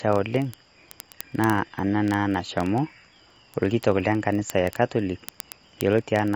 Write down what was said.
oleng naa ana naa naishomo olkitok le kanisa e katolik eluotei